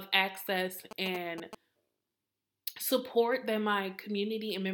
access and support that my community and